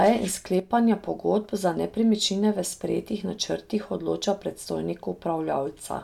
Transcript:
in sklepanja pogodb za nepremičnine v sprejetih načrtih odloča predstojnik upravljavca.